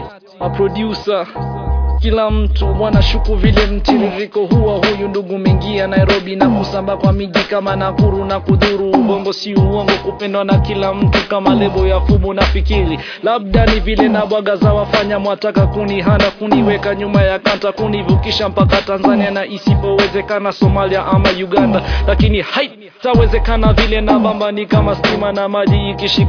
maproducer kila mtu mwana shuku vile mtiririko huwa huyu ndugu mengia Nairobi na kusamba kwa miji kama Nakuru na kudhuru ubongo si uongo kupendwa na kila mtu kama lebo ya fumu na fikiri labda ni vile na bwaga za wafanya mwataka kunihanda kuniweka nyuma ya kanta kunivukisha mpaka Tanzania na isipowezekana Somalia ama Uganda lakini hai tawezekana vile na bamba ni kama stima na maji ikishikana